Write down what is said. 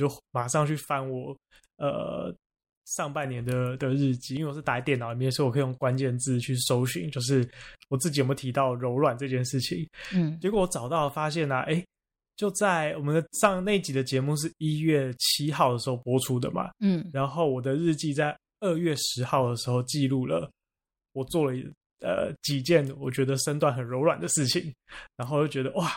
就马上去翻我，呃。上半年的的日记，因为我是打在电脑里面，所以我可以用关键字去搜寻，就是我自己有没有提到柔软这件事情。嗯，结果我找到，发现呢，哎，就在我们的上那集的节目是一月七号的时候播出的嘛。嗯，然后我的日记在二月十号的时候记录了，我做了呃几件我觉得身段很柔软的事情，然后又觉得哇，